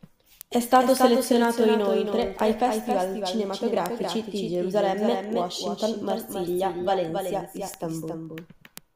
È stato selezionato inoltre ai festival cinematografici di Gerusalemme, Washington, Marsiglia, Valencia, Istanbul.